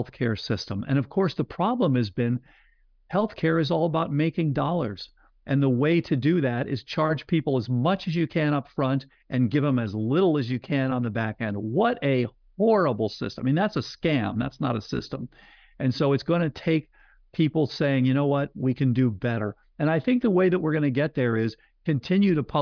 healthcare system. And of course, the problem has been healthcare is all about making dollars. And the way to do that is charge people as much as you can up front and give them as little as you can on the back end. What a horrible system. I mean, that's a scam. That's not a system. And so it's going to take people saying, you know what, we can do better. And I think the way that we're going to get there is continue to